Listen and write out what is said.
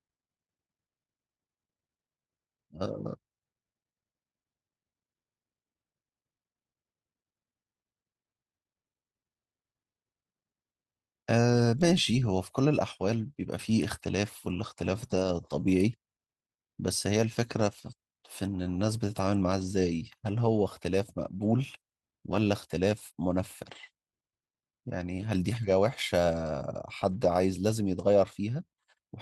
آه آه، ماشي هو في كل الأحوال بيبقى فيه اختلاف والاختلاف ده طبيعي بس هي الفكرة في, في إن الناس بتتعامل معاه إزاي هل هو اختلاف مقبول ولا اختلاف منفر يعني هل دي حاجة وحشة حد عايز لازم يتغير فيها